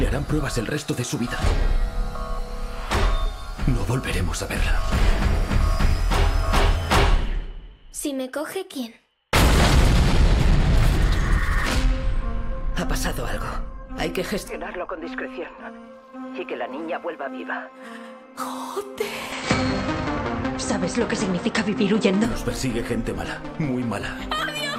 Le harán pruebas el resto de su vida. No volveremos a verla. Si me coge, ¿quién? Ha pasado algo. Hay que gestionarlo con discreción y que la niña vuelva viva. ¡Joder! ¿Sabes lo que significa vivir huyendo? Nos persigue gente mala, muy mala. ¡Odio